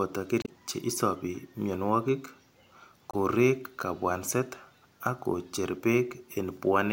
boto che isobi, mianwogik, koreek kabwanset ak kocher beek eng' puanik.